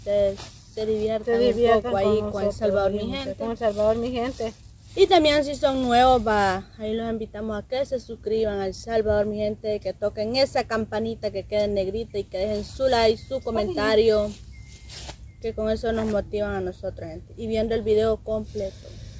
ustedes se diviertan, un poco ahí con, Salvador mi gente. Salvador mi gente. Y también si son nuevos, va, ahí los invitamos a que se suscriban al Salvador mi gente, que toquen esa campanita que quede negrita y que dejen su like, su comentario, que con eso nos motivan a nosotros Y viendo el video completo.